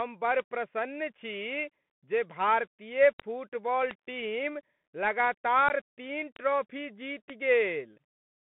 बड़ प्रसन्न छी जे भारतीय फुटबॉल टीम लगातार तीन ट्रॉफी जीति गेल।